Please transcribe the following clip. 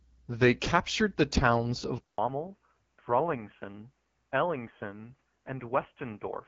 They captured the towns of Wamel, Brullinggsen, Ellingsen, and Westendorf.